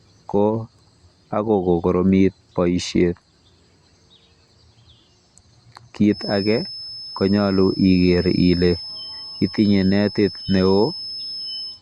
ko akoi kokoromit boisiet. Kit age konyolu iker ile itinye netit neo